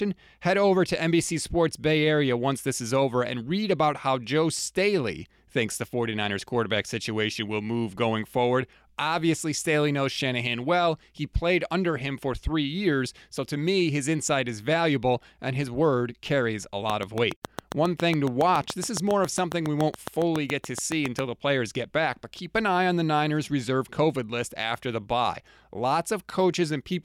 head over to NBC Sports Bay Area once this is over and read about how Joe Staley thinks the 49ers quarterback situation will move going forward. Obviously, Staley knows Shanahan well. He played under him for three years, so to me, his insight is valuable and his word carries a lot of weight one thing to watch. This is more of something we won't fully get to see until the players get back, but keep an eye on the Niners' reserve COVID list after the bye. Lots of coaches and people